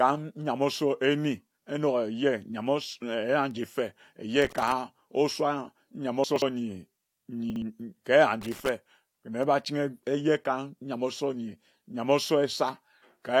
ka nyen osor nyi enonge eje mosh nyi eya njie efe eje ka osor nyam osor nyi nyi ka eya njie efe kine ebachinghi eje ka nyam osor nyi nyam osor esir ka